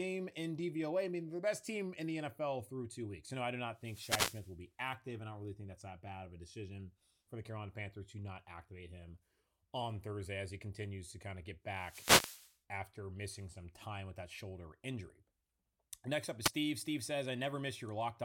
team in DVOA. I mean, the best team in the NFL through two weeks. You know, I do not think Shi Smith will be active, and I don't really think that's that bad of a decision for the Carolina Panthers to not activate him on Thursday as he continues to kind of get back after missing some time with that shoulder injury. Next up is Steve. Steve says, I never miss your locked